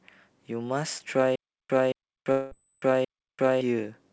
you must try here